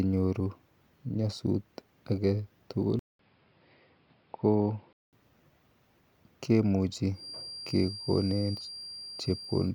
nyoru nyasut age tugul ko kimuchi kekonech chepkondok.